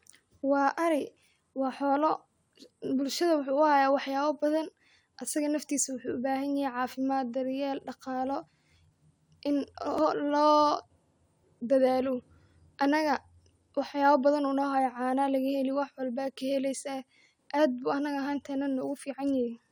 Waa ari waa xolo, bulshada wuxuu uhaya wax yabo badan, asaga naftisa wuxuu u bahan yahay caafimad, daryel dhaqala in loo dadalo, anaga wax yabo badan uu noo haya caana laga heli wax walba kaheleysa, aad bu ana ahantan nugu fican yehe